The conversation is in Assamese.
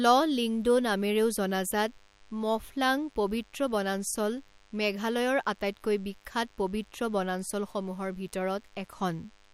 ল লিংদো নামেৰেও জনাজাত ম'ফলাং পৱিত্ৰ বনাঞ্চল মেঘালয়ৰ আটাইতকৈ বিখ্যাত পৱিত্ৰ বনাঞ্চলসমূহৰ ভিতৰত এখন।